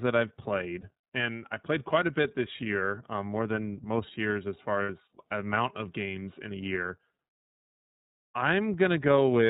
that I've played, and I played quite a bit this year, um, more than most years as far as amount of games in a year. I'm gonna go